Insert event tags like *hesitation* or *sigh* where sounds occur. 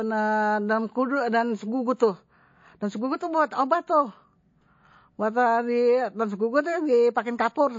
mengkudu, daon senggugu tuh buat obat tuh buat *hesitation* daon senggugu yang dipakein kapur,